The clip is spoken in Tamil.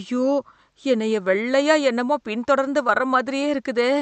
ஐயோ, என்னைய வெள்ளையா என்னமோ பின் தொடர்ந்து வர மாதிரியே இருக்குதே.